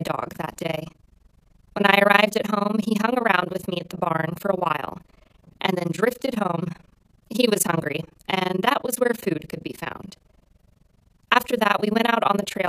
dog that day. When I arrived at home, he hung around with me at the barn for a while and then drifted home. He was hungry, and that was where food could be found. After that, we went out on the trails